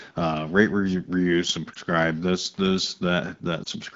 Uh, rate, review, subscribe. Those, those that that subscribe